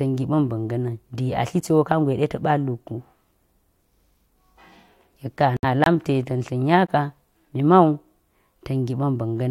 tan ngiɓan ba̱n an di atli ciwo kangwe ballukgu yek kar ana lamti ta̱n tlinya ka mimawu ta̱n ngiba̱n ba̱nga̱na̱n